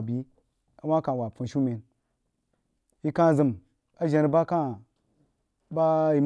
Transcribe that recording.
wabyi a wah kah wab funshumen yi kah zəm ajengh yi bah kah bah a yi